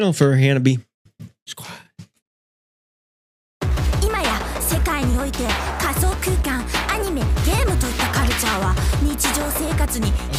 for Hanabie. Squad.